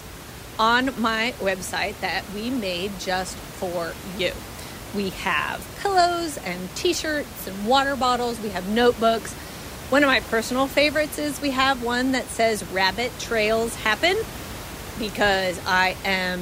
on my website that we made just for you. We have pillows and t shirts and water bottles, we have notebooks. One of my personal favorites is we have one that says Rabbit Trails Happen because I am